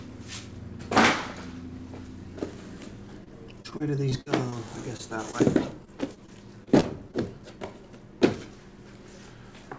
way do these go? I guess that way.